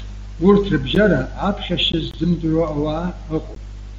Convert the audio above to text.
Урҭ рыбжьара аԥхьашьа ззымдыруа ауаа ыҟоуп,